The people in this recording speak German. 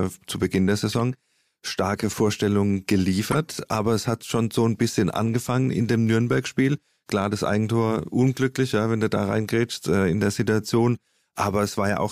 zu Beginn der Saison starke Vorstellungen geliefert, aber es hat schon so ein bisschen angefangen in dem Nürnberg-Spiel. Klar, das Eigentor unglücklich, ja, wenn du da reingrätscht äh, in der Situation aber es war ja auch